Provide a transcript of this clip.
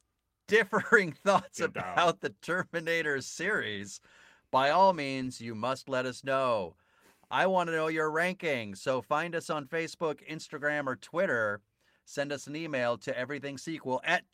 differing thoughts get about down. the Terminator series, by all means, you must let us know. I want to know your ranking, so find us on Facebook, Instagram, or Twitter. Send us an email to everythingsequel at